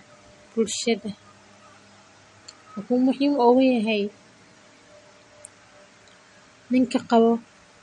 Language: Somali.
bulshaada wuxuu muhiim ogu yahqy